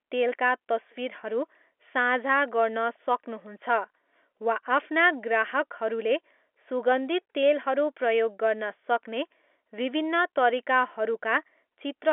तेलका तस्विरहरू साझा गर्न सक्नुहुन्छ वा आफ्ना ग्राहकहरूले सुगन्धित तेलहरू प्रयोग गर्न सक्ने विभिन्न तरिकाहरूका चित्रहरू